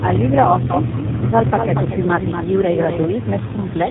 El LibreOffice és el paquet ofimàtic lliure i gratuït més complet